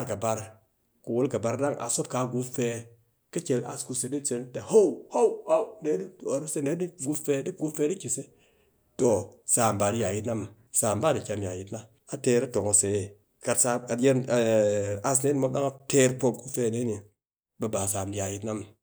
kɨbar, ku wul kɨbar dang aas mop kaa guf pee, khi kelass ku se di haw haw haw, dee dɨ or tse, di guf pe, di guf pe, di guf pe, di guf pe, di ki se, toh sam ba di ya yit muw. sam ba di kyam ya ya yit na, a ter a tong a tsee, kat sam, ass dee ni mop dang mop teer po guf pe ni,